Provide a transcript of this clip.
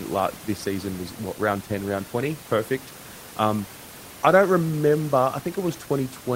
it last this season was what round ten, round twenty, perfect. Um, I don't remember. I think it was 2020